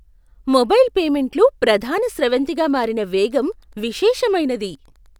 Mobile పేమెంట్లు ప్రధాన స్రవంతిగా మారిన వేగం విశేషమైనది.